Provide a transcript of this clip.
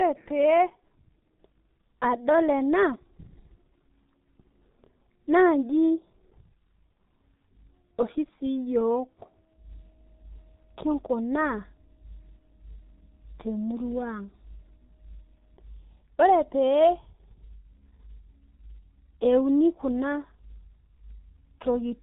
Wore pee adol ena, naa inji oshi siyiok kingunaa temurua ang'. Wore pee euni kuna tokitin,